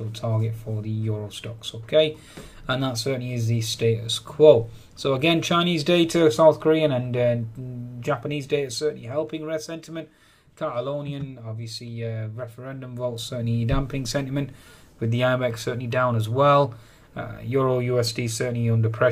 target for the Euro Stoxx. Okay, and that certainly is the status quo. So again, Chinese data, South Korean, and uh, Japanese data certainly helping sentiment. Catalonian, obviously, uh, referendum votes certainly damping sentiment, with the IBEX certainly down as well. Uh, Euro USD certainly under pressure